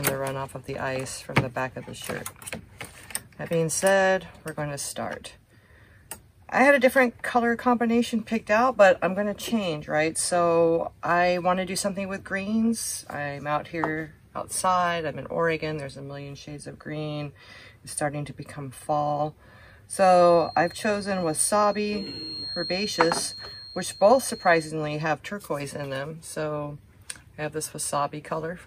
the runoff of the ice from the back of the shirt. That being said, we're going to start. I had a different color combination picked out, but I'm going to change, right? So I want to do something with greens. I'm out here outside. I'm in Oregon. There's a million shades of green. It's starting to become fall. So I've chosen Wasabi Herbaceous, which both surprisingly have turquoise in them. So I have this Wasabi color